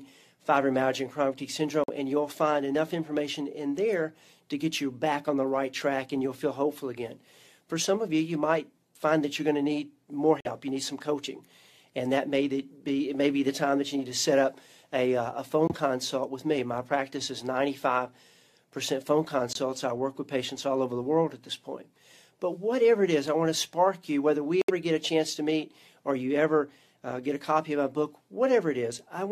Fibromyalgia and Chronic Fatigue Syndrome, and you'll find enough information in there to get you back on the right track and you'll feel hopeful again. For some of you, you might find that you're going to need more help. You need some coaching, and that may be it may be the time that you need to set up a, uh, a phone consult with me. My practice is 95% phone consults. I work with patients all over the world at this point. But whatever it is, I want to spark you. Whether we ever get a chance to meet or you ever uh, get a copy of my book, whatever it is, I